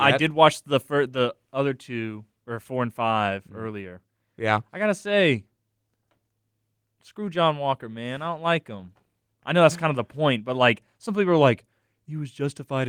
Yet. I did watch the fir- the other two or four and 5 mm. earlier. Yeah, I gotta say, screw John Walker, man. I don't like him. I know that's kind of the point, but like some people are like, he was justified